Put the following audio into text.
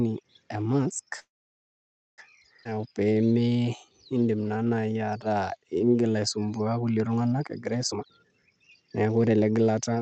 emask pee meidim naa naai ataa iingil aisumbuaa kulie tung'anak egira aisuma neeku ore ele gilata